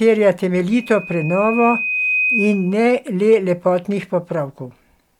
terja temeljito prenovo in ne le lepotnih popravkov.